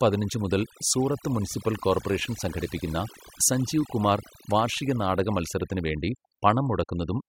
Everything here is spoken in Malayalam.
പതിനഞ്ച് മുതൽ സൂറത്ത് മുനിസിപ്പൽ കോർപ്പറേഷൻ സംഘടിപ്പിക്കുന്ന, 'സഞ്ജീവ് കുമാർ' വാർഷിക നാടക മത്സരത്തിനുവേണ്ടി പണം മുടക്കുന്നതും